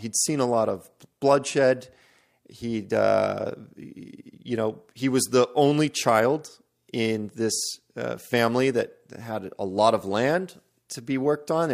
He'd seen a lot of bloodshed. He'd uh, you know he was the only child in this uh, family that had a lot of land to be worked on. It